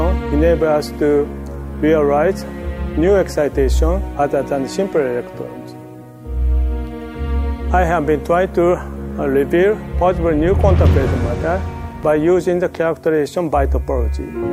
enables us to realize new excitation other than simple electrons. I have been trying to reveal possible new quantum phase matter by using the characterization by topology.